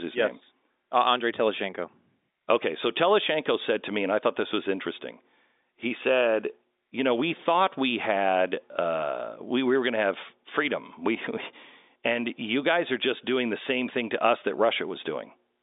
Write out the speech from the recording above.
his yes. name? Uh, Andrei Telizhenko. Okay, so Telizhenko said to me, and I thought this was interesting. He said, "You know, we thought we had uh, we, we were going to have freedom. We, we and you guys are just doing the same thing to us that Russia was doing."